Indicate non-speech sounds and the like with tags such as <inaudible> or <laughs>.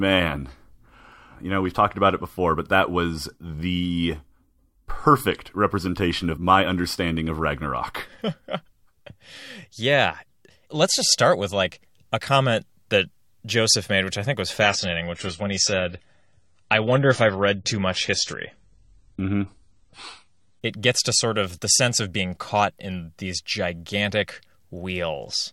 man. You know, we've talked about it before, but that was the perfect representation of my understanding of Ragnarok. <laughs> yeah. Let's just start with like a comment that Joseph made, which I think was fascinating, which was when he said, I wonder if I've read too much history. Mm-hmm. It gets to sort of the sense of being caught in these gigantic wheels